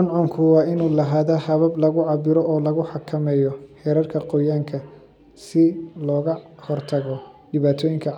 Cuncunku waa inuu lahaadaa habab lagu cabbiro oo lagu xakameeyo heerarka qoyaanka si looga hortago dhibaatooyinka